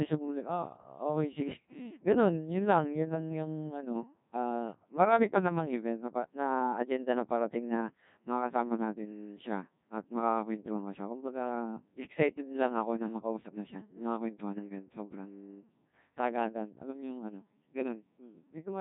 siya bumalik, ah, okay, sige. Ganun, yun lang, yun ang yung ano, ah, marami pa namang event na na agenda na parating na makakasama natin siya at makakakwentuhan ko siya. Kumbaga excited lang ako na makausap na siya, makakwentuhan ng gan sobrang sagadan. Alam niyo yung ano, ganun. Mm. may